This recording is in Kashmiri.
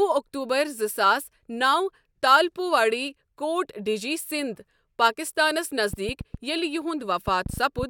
اوکتوبر زٕ ساس نَو تالپور واڈی کوٹ ڈِجی سِندھ، پٲکستانس نزدیک، ییٚلہِ یہوٚنٛد وفات سپُد،